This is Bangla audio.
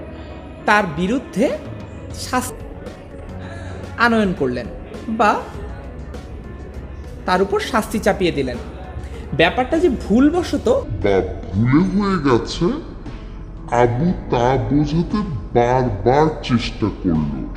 তার বিরুদ্ধে শাস্তি আনয়ন করলেন বা তার উপর শাস্তি চাপিয়ে দিলেন ব্যাপারটা যে ভুলবশত বা ভুলে হয়ে গেছে আবু তা বোঝাতে বারবার চেষ্টা করলো